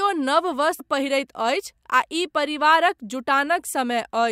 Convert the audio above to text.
नव वस्त्र पहिरैत अछि आ ई परिवारक जुटानक समय